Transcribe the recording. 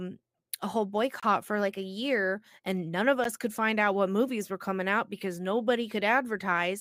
a whole boycott for like a year and none of us could find out what movies were coming out because nobody could advertise